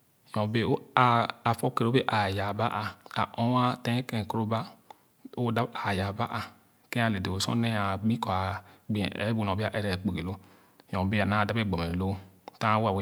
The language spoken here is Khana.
nyo bee o aa afɔp kere o bee ãã yaa ba ah a ɔɔnyan a ten ken koroba o dap ãã yaa ba ah ken ale doo sor nee a gbu kɔ a ɛɛbu nyo bee a ɛrɛ kpugi lo nyo bee a naa dap ye gbommɛ loo taa wo a